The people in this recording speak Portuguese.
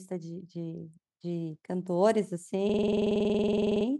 lista de, de, de cantores, assim.